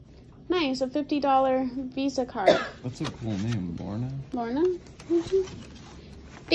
Nice, a $50 Visa card. That's a cool name, Lorna. Lorna? Mm -hmm.